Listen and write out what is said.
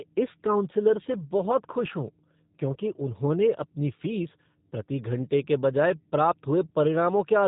इस काउंसलर से बहुत खुश हूँ क्योंकि उन्होंने अपनी फ़ीस प्रति घंटे के बजाय प्राप्त हुए परिणामों के